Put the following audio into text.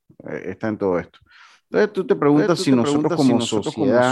Eh, está en todo esto. Entonces tú te preguntas si nosotros como sociedad,